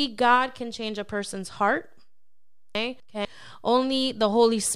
God can change a person's heart, okay? Only the Holy